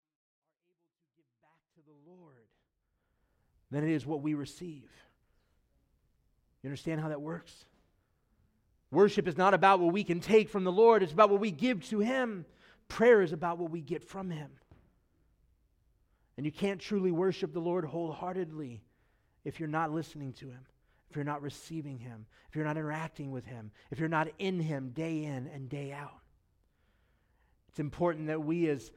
we are able to give back to the Lord than it is what we receive. You understand how that works? Worship is not about what we can take from the Lord, it's about what we give to Him. Prayer is about what we get from Him. And you can't truly worship the Lord wholeheartedly if you're not listening to Him if you're not receiving Him, if you're not interacting with Him, if you're not in Him day in and day out. It's important that we, as